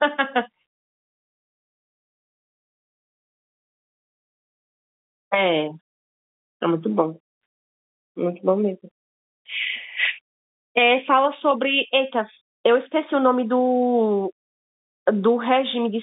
É, é muito bom. Muito bom mesmo. É, fala sobre. Eita, eu esqueci o nome do, do regime de